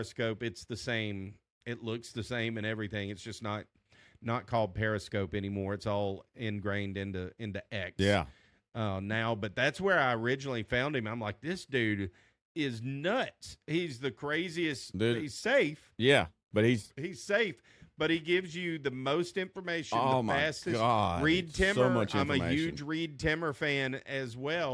Periscope. It's the same. It looks the same and everything. It's just not not called Periscope anymore. It's all ingrained into into X. Yeah. Uh, now, but that's where I originally found him. I'm like, this dude is nuts. He's the craziest. Dude. He's safe. Yeah, but he's he's safe. But he gives you the most information. Oh the my fastest. god! Reed Timmer. So I'm a huge Reed Timmer fan as well.